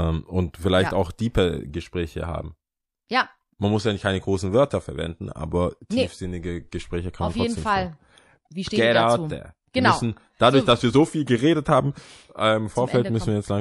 Ähm, und vielleicht ja. auch tiefe Gespräche haben. Ja. Man muss ja nicht keine großen Wörter verwenden, aber tiefsinnige nee. Gespräche kann man Auf jeden Fall. Führen. Wie stehen Get wir dazu? Out there. Genau. Müssen, dadurch, also dass wir so viel geredet haben, äh, im Vorfeld müssen wir jetzt